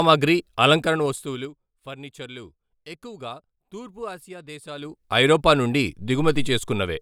సామగ్రి, అలంకరణ వస్తువులు, ఫర్నిచర్లు ఎక్కువగా తూర్పు ఆసియా దేశాలు, ఐరోపా నుండి దిగుమతి చేసుకున్నవే.